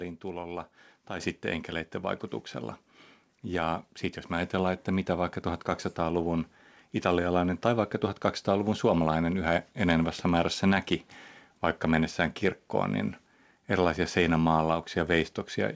väliin tulolla tai sitten enkeleiden vaikutuksella. Ja sitten jos mä ajatellaan, että mitä vaikka 1200-luvun italialainen tai vaikka 1200-luvun suomalainen yhä enenevässä määrässä näki, vaikka mennessään kirkkoon, niin erilaisia seinämaalauksia, veistoksia,